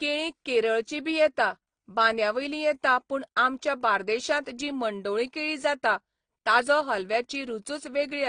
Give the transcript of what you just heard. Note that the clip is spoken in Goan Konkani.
केळीं केरळचीं बीं येता, बांंद्यावेलीं येता पूण आमच्या बार्देशांत जीं मंडोळीं केळीं जाता, ताजो हालव्याची रुचूच वेगळी